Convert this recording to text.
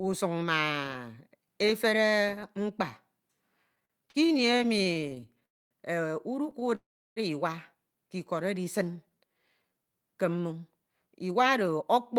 usuñ ma efere mkpa, ke ini emi, udukads iwa ke ikod edisin ke mmoñ ma oro